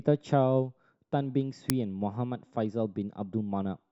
Rita Chao Tan Beng Swee and Muhamad Faisal Bin Abdul Manap